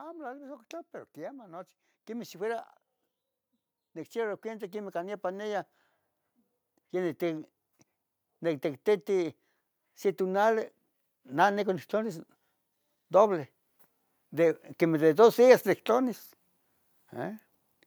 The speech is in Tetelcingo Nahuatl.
oc tla pero nochi quimeh nicchiuili quemeh can nepa neyah nictequititih se tunali na nicontlaxtlavis doble quemeh lo de dos dias sectlanis eh,